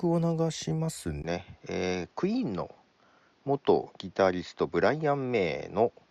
を流しますね。えー、クイーンの元ギタリストブライアン・メイの「